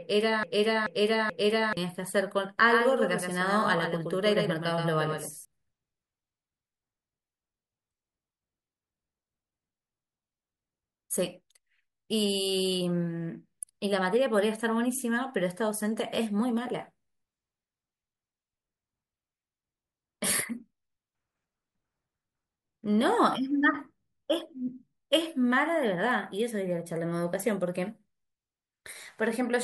tenías que hacer con algo relacionado a la cultura y los mercados globales. Sí. Y, mm, y la materia podría estar buenísima, pero esta docente es muy mala. No, es ma- es, es mala de verdad. Y eso diría echarle en educación, porque, por ejemplo,